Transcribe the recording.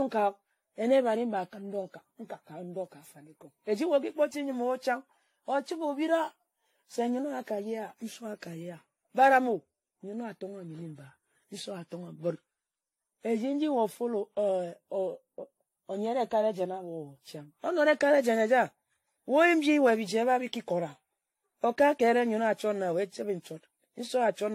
nka yuk, enn ebhat mba kǝn ndoo nkak, nkak ndoo ka afanikong. Eji okikpo tim njim-o chang. Ochi be osira se nyen-owah akayeh-a nse-owah akayeh-a birim-o. Nyen-owah atongha nyenni mba, nse-owah atongha nyenni mba. But eji nji o follow o yere ekat ejen abo-o, chang. Onora ekat ejen eja, we oyim nji biji eba bi ki kora. Okai wa ereh nyen-owah achot na wa echibe nchot, nse owah achote